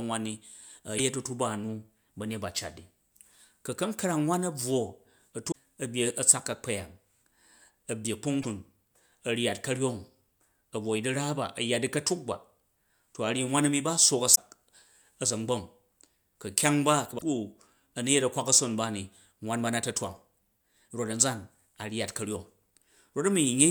ba̱n wan ni, yet a̱tuba nu̱ ba̱nyet ba cat i. Ku̱ ka̱nkrang wan a̱ buwo a̱tuba a̱byyi a̱tsak ka̱kpyang, a̱byyi a kpangtun a̱ ryat ka̱yong a̱, buwoidu̱raa bo a̱ yya du̱ka̱tuk ba, to a ryi wan a̱mi ba sook a̱sak a̱za̱ngba̱ng ku̱ kyang ba, ku u a̱ nu yet a̱kwak a̱son nba ni wan ba nata̱twang not anza a nyat ka̱ryong rot a̱min yei